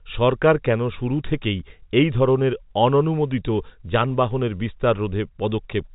সরকার কেন শুরু থেকেই এই ধরণের অননুমোদিত যানবাহনের বিস্তার রোধে পদক্ষেপ